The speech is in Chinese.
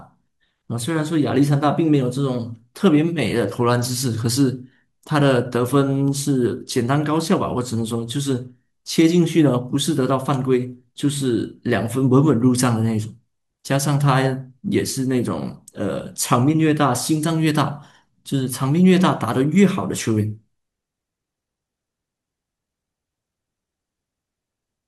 啊，虽然说亚历山大并没有这种特别美的投篮姿势，可是他的得分是简单高效吧，我只能说就是切进去呢，不是得到犯规，就是两分稳稳入账的那种。加上他也是那种呃场面越大，心脏越大，就是场面越大，打得越好的球员。